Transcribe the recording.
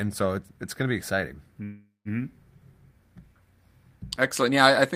and so it's it's going to be exciting. Mm-hmm. Excellent. Yeah, I, I think